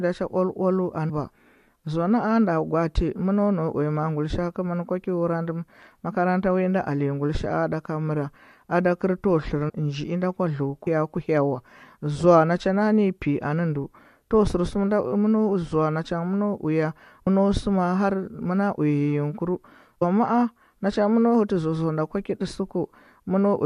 cha oal oalu anɚ hɚba zoa nɚ a nda gwa ati mɚno nau uya ma gullisha’a kɚmɚn kwa ki wurandɚ makaranta wi alenya guilisha. a ɗaka mɚra ada kɚl tɚwa tlɚr nji inda kwa dleu ku hya wa zoa na cha na nɚ nyi pi anɚ ndu tɚ a sɚrsum nda mɚno zoa na cha ngɚ mɚ no uya mɚno sɚma har mɚno uya yiynigkuru zoa maa na cha ngɚ mɚno hati zoa-zoa nyi nda kula ki ɗal ti suku mɚno